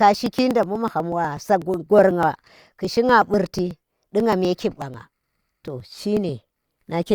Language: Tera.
ka shiki nda bu magham ku gornga ku shinga burti ndi nga me ki banga to shi ne, nake